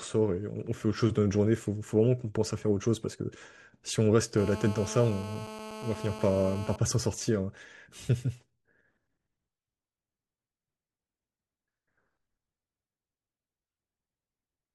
ressort, et on, on fait autre chose dans notre journée. Faut, faut vraiment qu'on pense à faire autre chose, parce que si on reste la tête dans ça, on, on va finir par, par pas s'en sortir. hein.